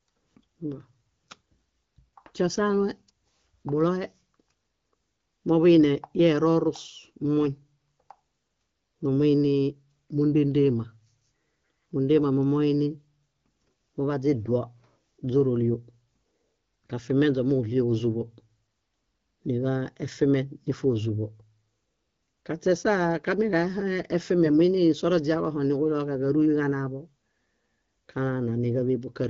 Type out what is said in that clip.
Śosaanue, buloe boḃuine íi erorus moñ, numuini múndedema. Múndemamo moini, muḃa źiduo źóroluo. Kafimeźo muġlie ózuḃo; niġafimen nífozuḃo. Kaśesa kamiġahe efimen, muini soroźiaġohom, níġuɭoġaġaruyu kanaḃo kalana niġaḃe bóġaree